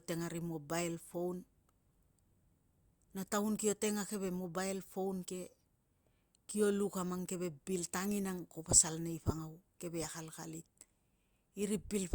teng a ri mobael phoun na taun kio teng a keve mobael poun ke kio luk a mang keve bil tanginang ko pasan nei pangau. Keve akalkalit i ri bil